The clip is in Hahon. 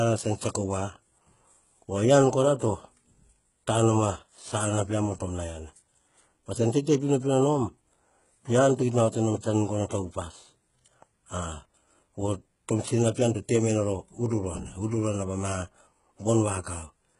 sanana ka tsiako va. Po ean kora to tamon a sasana peam tom na eana bats tsa te pino pino nom, ean kita tsa gono ta upas, tom tsina na pean to te menor oh uru ruana ururuana pa ma bon vakav.